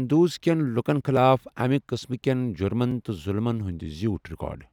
قنٛدوز کیٚن لُکن خٕلاف اَمہِ قٕسمہٕ کیٚن جُرمن تہٕ ظُلمن ہِنٛد زیٖوُٹھ ریٚکارڈ۔